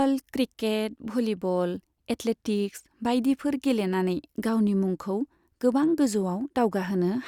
cricket, volleyball, athletics बायदिफोर गेलेनानै गावनि मुंखौ गोबां गोजौआव दावगाहोनो